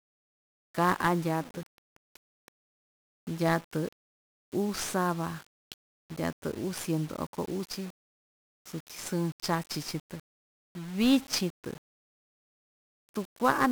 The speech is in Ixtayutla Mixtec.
ka'a ndyaa‑tɨ ndyaa‑tɨ uu sava, ndyaa‑tɨ uu siendu oko uchi, sutyi sɨɨn chachi chii‑tɨ vichin‑tɨ tu kua'a